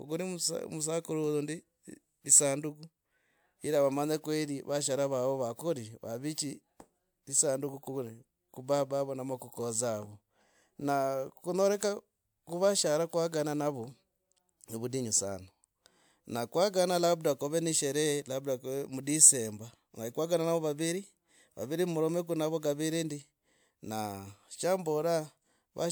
kuguule musa musakuru huyu ndi lisanduko ili vamanye kwerii vashara vavo vakoli, vavichi ku baba avo ama kukodza avo. Na kunyoroka ku vashara kwagana navo no ni vudinyu sana na kwagana labda kuve ne esherehe labda mu december. Onari kwagana navo vaviri, vaviri mromeko navo kaviri ndi na shambana